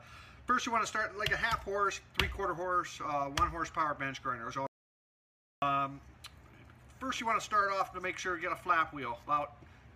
first you want to start like a half horse, three quarter horse, uh, one horsepower bench grinder is all Um, first you want to start off to make sure you get a flap wheel, about